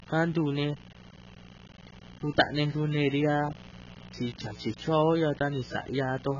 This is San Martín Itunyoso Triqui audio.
kantu nej uta' nej rune ri'hia, si chachij chuhua olla ta ni sa' 'hia toj